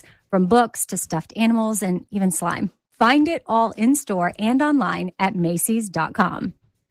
from books to stuffed animals and even slime. Find it all in store and online at Macy's.com.